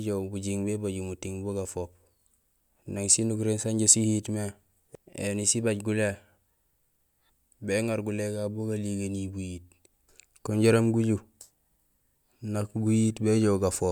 éjoow bujing bébajul muting bu gafoop; nang sinukuréén sanja siyiit mé éni sibaj gulé béŋaar gulé gagu bu galigénil buyiit kun jaraam guju nak guyiit béjoow bu gafoop